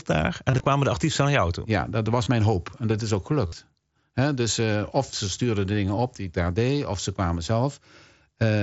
daar? En dan kwamen de artiesten naar jou toe? Ja, dat was mijn hoop. En dat is ook gelukt. dus eh, of ze stuurden de dingen op die ik daar deed. Of ze kwamen zelf. Eh,